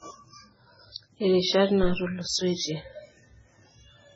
irishat natulusotie